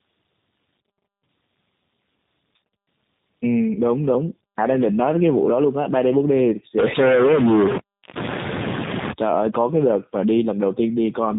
Ừ, đúng đúng Hải đang định nói tới cái vụ đó luôn á ba d bốn d sẽ fail rất là nhiều Trời ơi có cái đợt mà đi lần đầu tiên đi coi